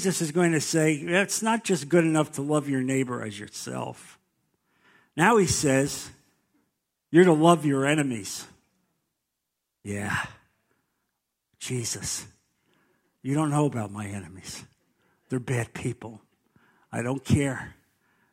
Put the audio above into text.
is going to say, it's not just good enough to love your neighbor as yourself. Now he says, you're to love your enemies. Yeah. Jesus, you don't know about my enemies. They're bad people. I don't care.